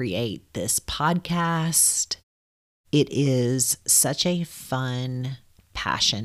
create this podcast. It is such a fun passion